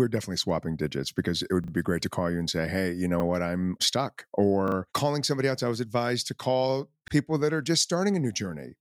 definitely swapping digits because it would be great to call you and say, hey, you know what? I'm stuck. Or calling somebody else. I was advised to call people that are just starting a new journey.